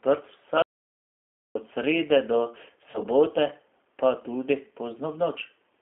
odprt vsak od srede do sobote pa tudi pozno v noč.